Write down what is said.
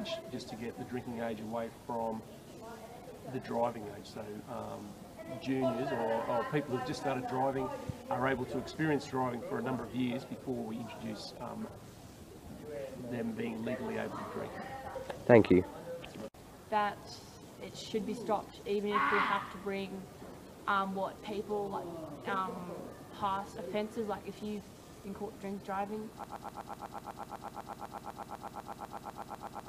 just to get the drinking age away from the driving age. So um, juniors or, or, people who've just started driving are able to experience driving for a number of years before we introduce um, them being legally able to drink. Thank you. That it should be stopped, even if we have to bring um, what people like um, Pass offences, like if you've been caught drink driving, I show